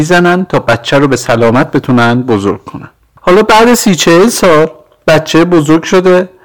میزنن تا بچه رو به سلامت بتونن بزرگ کنن حالا بعد سی چهل سال بچه بزرگ شده